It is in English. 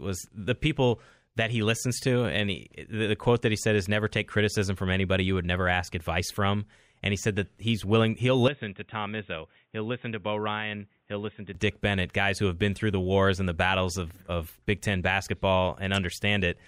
was the people that he listens to. And he, the, the quote that he said is never take criticism from anybody you would never ask advice from. And he said that he's willing, he'll listen to Tom Izzo, he'll listen to Bo Ryan, he'll listen to Dick Bennett, guys who have been through the wars and the battles of, of Big Ten basketball and understand it.